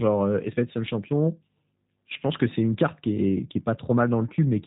genre Espèce Sun Champion, je pense que c'est une carte qui est, qui est pas trop mal dans le cube, mais qui